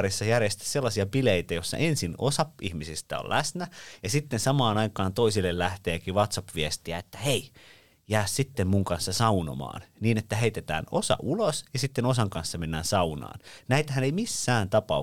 järjestä sitten sellaisia bileitä, jossa ensin osa ihmisistä on läsnä ja sitten samaan aikaan toisille lähteekin WhatsApp-viestiä, että hei, jää sitten mun kanssa saunomaan, niin että heitetään osa ulos ja sitten osan kanssa mennään saunaan. Näitähän ei missään tapauksessa